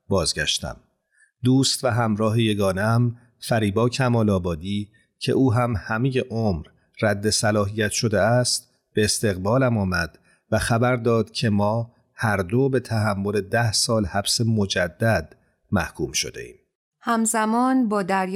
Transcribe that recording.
بازگشتم دوست و همراه یگانم فریبا کمال آبادی که او هم همه عمر رد صلاحیت شده است به استقبالم آمد و خبر داد که ما هر دو به تحمل ده سال حبس مجدد محکوم شده ایم. همزمان با دریافت